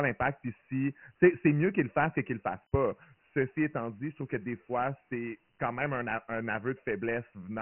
l'impact? Puis si, c'est mieux qu'il le fasse que qu'il le fasse pas. Ceci étant dit, je trouve que des fois, c'est quand même un, aveu de faiblesse venant